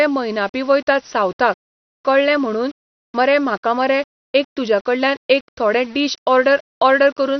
मयनापी वयतात सावथाक कळ्ळें म्हणून मरे म्हाका मरे एक तुज्या कडल्यान एक थोडे डीश ऑर्डर ऑर्डर करून